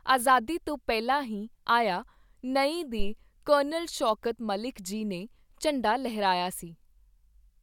ਆਜ਼ਾਦੀ ਤੋਂ ਪਹਿਲਾਂ ਹੀ ਆਇਆ-ਨਏ ਦੇ ਕਰਨਲ ਸ਼ੌਕਤ ਮਲਿਕ ਜੀ ਨੇ ਝੰਡਾ ਲਹਿਰਾਇਆ ਸੀ।